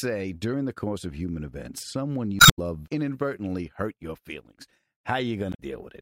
say during the course of human events, someone you love inadvertently hurt your feelings. How are you going deal with it?